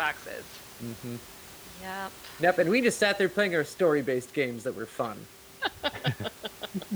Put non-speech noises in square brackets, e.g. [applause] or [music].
Xboxes. Mm-hmm. Yep. Yep. And we just sat there playing our story based games that were fun. [laughs]